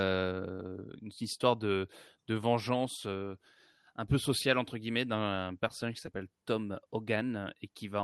Euh, une histoire de, vengeance euh, un peu sociale, entre guillemets, d'un personnage qui s'appelle Tom Hogan et qui va,